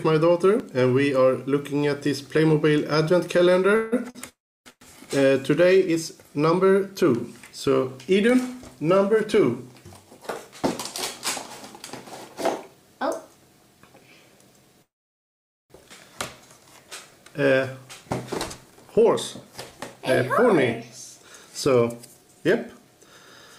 my daughter and we are looking at this Playmobil Advent Calendar. Uh, today is number two. So Eden, number two. Oh. Uh, horse. A, uh, horse. pony. So, yep.